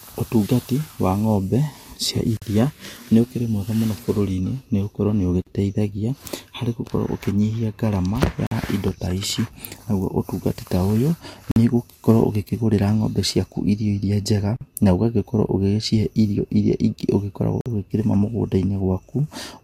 Ũtungati wa ng'ombe cia iria nĩ ũkĩrĩ mwega mũno bũrũri-inĩ, nĩ gũkorwo nĩ ũgĩteithagia harĩ gũkorwo ũkĩnyihia gharama ya indo ta ici, naguo ũtungati ta ũyũ, nĩ ũgũgĩkorwo ũgĩkĩgũrĩra ng'ombe ciaku irio iria njega, na ũgagĩkorwo ũgĩgĩcihe irio iria ingĩ ũgĩkoragwo ũgĩkĩrĩma mũgũnda-inĩ gwaku,